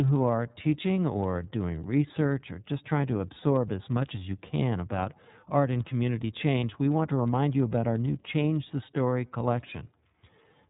who are teaching or doing research or just trying to absorb as much as you can about art and community change, we want to remind you about our new Change the Story collection.